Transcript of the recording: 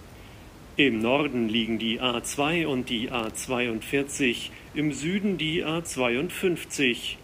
Im Norden liegen die A-zwei und die A-zweiundvierzig, im Süden die A-zweiundfünfzig.